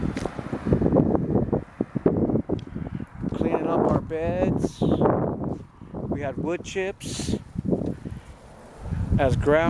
Cleaning up our beds. We had wood chips as ground